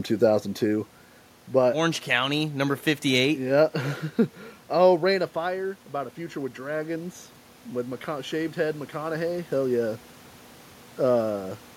2002. But Orange County, number fifty-eight. Yeah. oh, Reign of Fire about a future with dragons with McCon- shaved head McConaughey. Hell yeah. Uh.